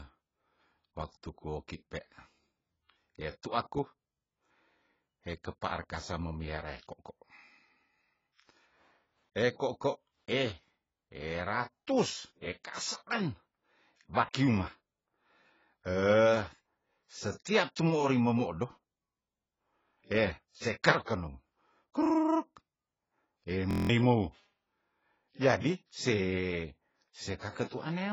waktu koki pe etuakuh he kepaar kasem memiarekoko, hekoko eh eratus, ekaasaan wakimah heh setiap tumo ori memoodo heh sekere keno krukk emeimou yadi se- sekaketu aneamou